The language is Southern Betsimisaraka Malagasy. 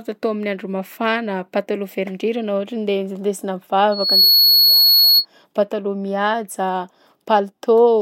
atao amin'ny andro mafana, pantaloha velondrirana ohatra nde- ndesina mivavaka, ndesina miasa; pataloha mihaja, paltô